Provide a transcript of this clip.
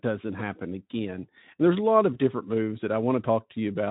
doesn't happen again. And there's a lot of different moves that I want to talk to you about